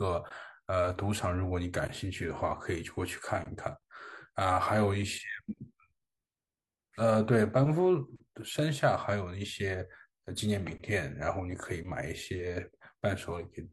个呃赌场，如果你感兴趣的话，可以过去看一看啊、还有一些呃对班夫山下还有一些呃纪念品店，然后你可以买一些伴手礼给